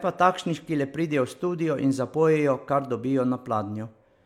pa takšnih, ki le pridejo v studio in zapojejo, kar dobijo na pladnju.